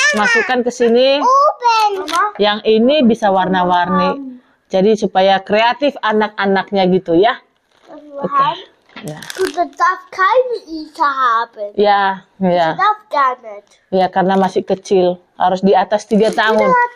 dimasukkan ke sini. Yang ini bisa warna-warni. Jadi supaya kreatif anak-anaknya gitu ya. Oke. Okay. Ja. Du darfst keine Isa haben. Ja, ja. Man darf gar nicht. Ya, karena masih kecil. Harus di atas tiga tahun.